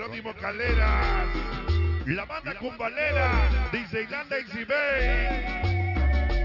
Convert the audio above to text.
Jerónimo Caleras, la banda Cumbalera, dice Irlanda y